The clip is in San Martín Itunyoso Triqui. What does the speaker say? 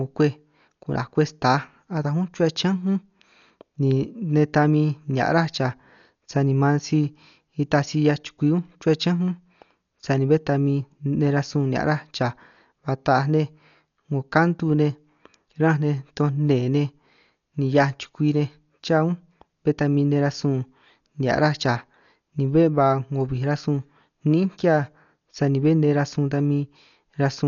kwej ku'naj kwej sta ataj únj chuhua chiñán únj, ni nej ta min nihia' rá chaj sani man si ita sij 'hiaj chukwi únj chuhua chiñán únj, sani bé ta min nej rasun nihia' ráj chaj ba taaj nej 'ngo kantu nej ránj nej toj nne nej, ni 'hiaj chukwi nej cha únj bé ta min nej rasun nihia' ráj chaj, ni bé ba 'ngo bij rasun níin ki'hia sani bé nej rasun ta min rasun